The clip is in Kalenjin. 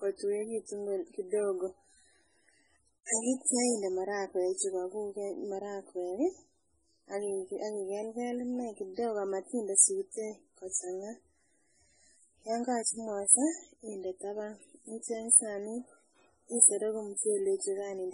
kotuwegitun kidogo aityoo inde marakweek chugaguuk marakweek iih ak igelgel kidogo amatinde suutek, yoon kochumugose inde taban icheng saniit isoroguu muchelek chugaan inde